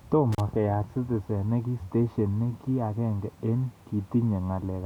Tomo keyat Citizen ne ki stesyenit ne ki agenge ne kitiny ng'alek